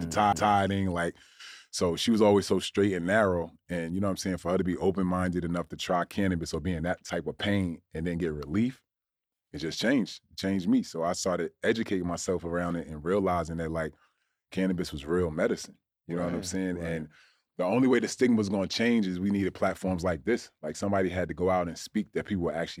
the tithing, like so she was always so straight and narrow. And you know what I'm saying? For her to be open minded enough to try cannabis or be in that type of pain and then get relief, it just changed, it changed me. So I started educating myself around it and realizing that like cannabis was real medicine. You know right, what I'm saying? Right. And the only way the stigma was going to change is we needed platforms like this. Like somebody had to go out and speak that people would actually